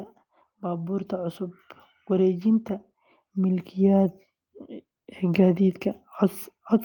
baabuurta cusub, wareejinta milkiyadda gaadiidka,